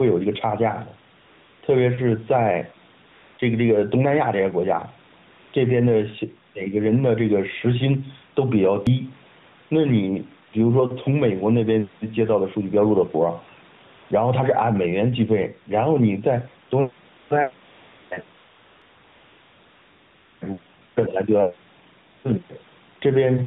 会有一个差价的。特别是在这个这个东南亚这些国家，这边的薪每个人的这个时薪都比较低。那你比如说从美国那边接到的数据标注的活儿，然后他是按美元计费，然后你在东南亚本来就要。这边